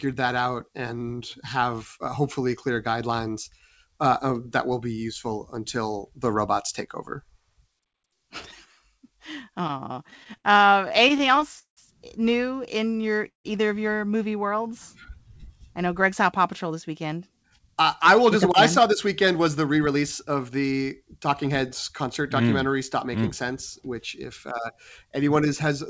that out and have uh, hopefully clear guidelines uh, that will be useful until the robots take over Oh, uh, anything else new in your either of your movie worlds? I know Greg saw Paw Patrol this weekend. Uh, I will just. What I saw this weekend was the re-release of the Talking Heads concert mm. documentary mm. "Stop Making mm. Sense," which, if uh, anyone is has